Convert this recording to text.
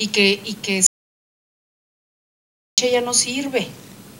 y que, y que se leche ya no sirve,